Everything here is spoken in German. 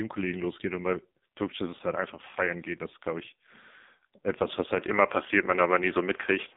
Teamkollegen losgeht. Und bei Tukic ist es halt einfach feiern gehen. Das ist, glaube ich, etwas, was halt immer passiert, man aber nie so mitkriegt.